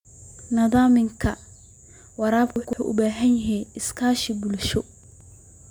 Nidaamka waraabka wuxuu u baahan yahay iskaashi bulsho.